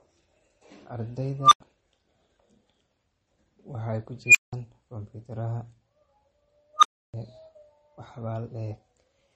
ardeyda waxeey kujeedan kombitaraha,